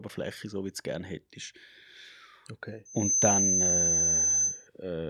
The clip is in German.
Oberfläche, so wie du es gerne hättest. Okay. Und dann äh,